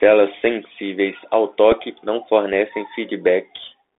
telas sensíveis ao toque não fornecem feedback